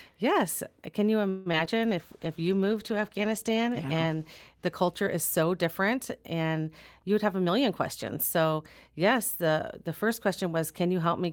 Yes. Can you imagine if if you moved to Afghanistan yeah. and the culture is so different and you would have a million questions. So, yes, the the first question was, "Can you help me